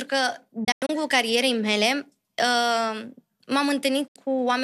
că de-a lungul carierei mele uh, m-am întâlnit cu oameni